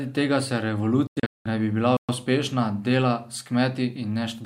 tega se revolucija, ki naj bi bila uspešna, dela s kmeti, in ne s